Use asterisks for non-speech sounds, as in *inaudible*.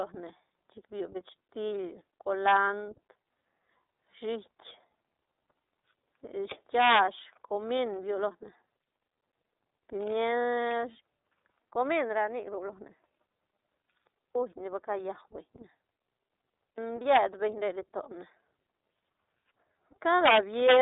lone chic biu bechtil colandr shiit shiit kiash *noise* comín biu lone *unintelligible* comín ra nic biu lone, guine va callua beñ ne *hesitation* ried beñ re riet tone cada vier